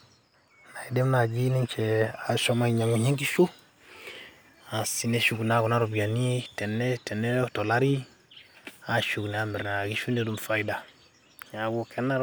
naidim naaji ninche ashom ainyiang'unyie inkishu aasi neshuk naa kuna ropiyiani tene, tolari ashuk naa amirr nena kishu netum faida neeku kenare